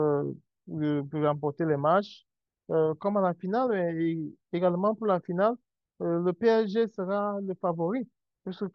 euh, euh, remporter les matchs. Euh, comme à la finale, et également pour la finale, euh, le PSG sera le favori. Puisque